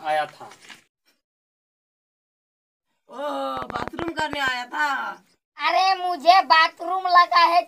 आया था ओ बाथरूम करने आया था अरे मुझे बाथरूम लगा है